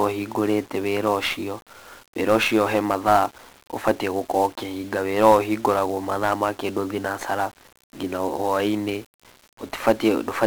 ũhingũrĩte wĩra ũcio, wĩra ũcio he mathaa ũbatiĩ gũkorwo ũkĩhinga. Wĩra ũyũ ũhingũragwo mathaa ma kĩndũ thinacara ngina whainĩ, gũtibatiĩ ndũbatiĩ